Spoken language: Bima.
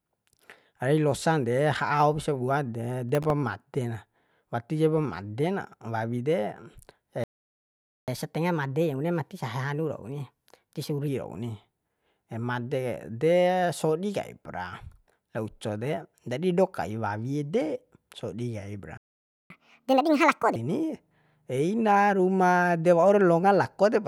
Rai losan de ha'a aom bu sabua de depa madde na wati japo made na wawi de setenga made bune mati sa hanu rau ni mati suri rau ni made kai de sodi kaipra la uco de dadi dokai wawi ede sodi kaipra de ndadi ngaha lakko deni eina rumaa de waur longa lako de